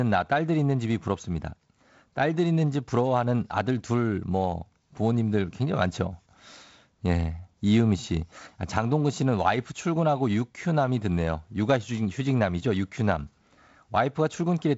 나, 딸들 있는 집이 부럽습니다. 딸들 있는 집 부러워하는 아들 둘, 뭐, 부모님들 굉장히 많죠. 예. 이유미 씨. 아, 장동근 씨는 와이프 출근하고 육휴남이 듣네요. 육아 휴직, 휴직남이죠. 육휴남. 와이프가 출근길에